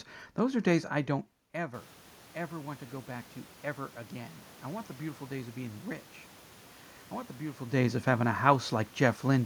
Those are days I don't ever, ever want to go back to ever again. I want the beautiful days of being rich. I want the beautiful days of having a house like Jeff Lynne